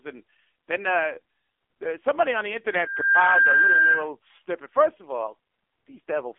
and then uh, somebody on the internet compiled a little little snippet. First of all, these Devil